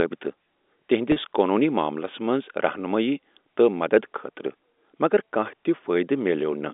رٲبطہٕ، تہنٛدس قونوٗنی معاملس منٛز رہنمٲیی تہٕ مدتہٕ خٲطرٕ، مگر کانٛہہ تہ فایدٕ میلیو نہٕ۔